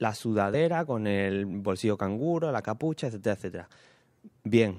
la sudadera, con el bolsillo canguro, la capucha, etcétera, etcétera. Bien,